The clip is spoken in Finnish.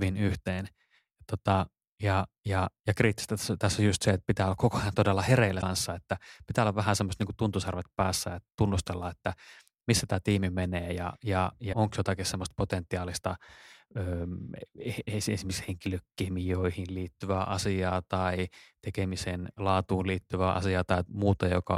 hyvin yhteen. Tota, ja, ja, ja kriittistä tässä, on just se, että pitää olla koko ajan todella hereillä kanssa, että pitää olla vähän semmoista niin tuntusarvet päässä, että tunnustella, että missä tämä tiimi menee ja, ja, ja onko jotakin semmoista potentiaalista ö, e-, e-, esimerkiksi henkilökemioihin liittyvää asiaa tai tekemisen laatuun liittyvää asiaa tai muuta, joka,